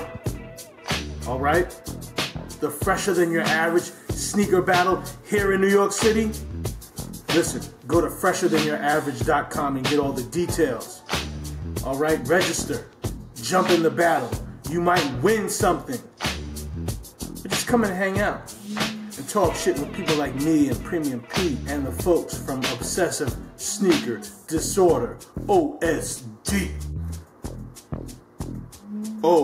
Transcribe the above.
All right? The fresher than your average sneaker battle here in New York City. Listen, go to fresherthanyouraverage.com and get all the details. All right, register. Jump in the battle. You might win something. But just come and hang out talk shit with people like me and Premium Pete and the folks from Obsessive Sneaker Disorder OSD.